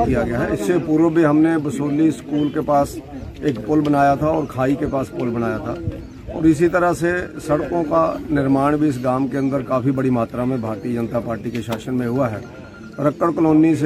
किया गया है इससे पूर्व भी हमने बसोली स्कूल के पास एक पुल बनाया था और खाई के पास पुल बनाया था और इसी तरह से सड़कों का निर्माण भी इस गांव के अंदर काफ़ी बड़ी मात्रा में भारतीय जनता पार्टी के शासन में हुआ है रक्कड़ कॉलोनी